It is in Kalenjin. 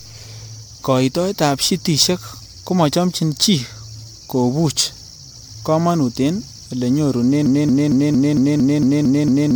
Koitoetab shitishiek komochomchin chii kobuchi komonut en elenyorunen